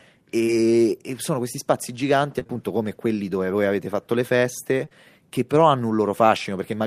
E, e sono questi spazi giganti, appunto come quelli dove voi avete fatto le feste, che però hanno un loro fascino, perché